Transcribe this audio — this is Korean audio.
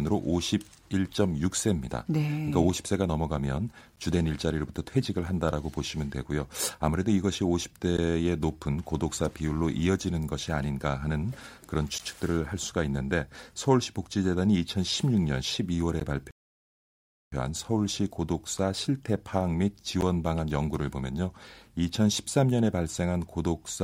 기준으로 51.6세입니다. 네. 그러니까 50세가 넘어가면 주된 일자리 자리로부터 퇴직을 한다라고 보시면 되고요. 아무래도 이것이 50대의 높은 고독사 비율로 이어지는 것이 아닌가 하는 그런 추측들을 할 수가 있는데 서울시 복지재단이 2016년 12월에 발표한 서울시 고독사 실태 파악 및 지원 방안 연구를 보면요. 2013년에 발생한 고독사